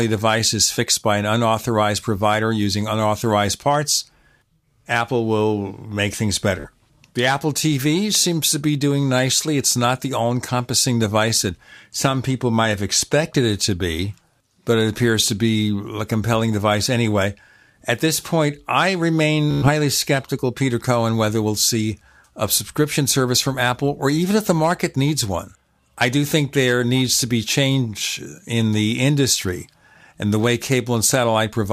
device is fixed by an unauthorized provider using unauthorized parts. Apple will make things better. The Apple TV seems to be doing nicely. It's not the all encompassing device that some people might have expected it to be, but it appears to be a compelling device anyway. At this point, I remain highly skeptical, Peter Cohen, whether we'll see a subscription service from Apple or even if the market needs one. I do think there needs to be change in the industry and the way cable and satellite